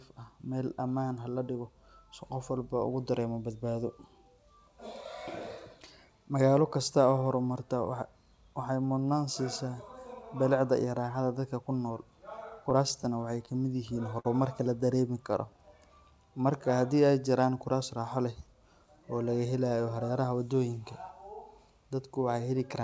ah, meel ammaan ahna la dhigo si qof walba ugu dareemo badbaado. Magaalo kasta oo horumartay waxay mudnaan siisaa bilicda iyo raaxada dadka ku nool, kuraastaana waxay ka mid yihiin horumarka la dareemi karo. Marka haddii ay jiraan kuraas raaxo leh oo laga helayo hareeraha wadooyinka, dadku waxay heli karaan